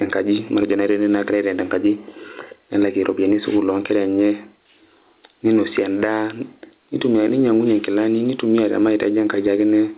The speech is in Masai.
enkaji, matejo nai tenetii nagira ai rent enkaji, nelakie ropiyaiani esukuul onkera enye, ninosie endaa, ninyang'unye nkilani, nitumia tole mahitaji enkaji ake